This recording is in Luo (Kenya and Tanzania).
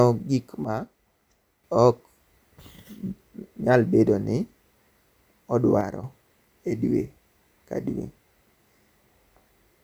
gik ma ok nyal bedone ni odwaro dwe ka dwe,